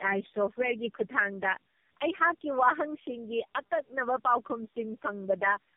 ꯑꯥꯏ. ꯁꯣꯐꯠꯋꯦꯌꯔꯒꯤ ꯈꯨꯠꯊꯥꯡꯗ ꯑꯩꯍꯥꯛꯀꯤ ꯋꯥꯍꯪꯁꯤꯡꯒꯤ ꯑꯀꯛꯅꯕ ꯄꯥꯎꯈꯨꯝꯁꯤꯡ ꯐꯪꯕꯗ